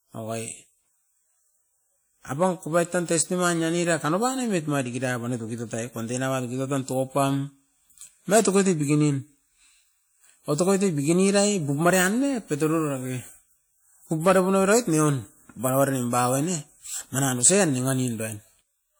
Okoi abong kupai tan testim main oiniria opainemit ma diki da panuka tutai containa pan oki tot tan toko pam, omait okoti biki nin itokoit biki ni dae, pup madean ne petoror abeke. Pup mane punorait neon baoirim baon ne, manan osia en neun ma neun pen.